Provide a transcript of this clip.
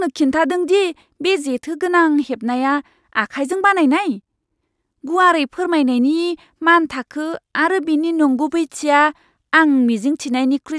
खिन्थादों दि बे जेथोगोनां हेबनाया आखाइजों बानायनाय? गुवारै फोरमायनायनि मानथाखो आरो बेनि नंगुबैथिया आं मिजिं थिनायनिख्रुइ